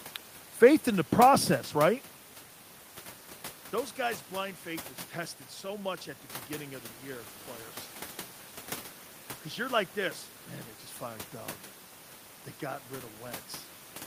faith in the process, right? Those guys' blind faith was tested so much at the beginning of the year, the players. Because you're like this man, they just fired Doug, they got rid of Wentz.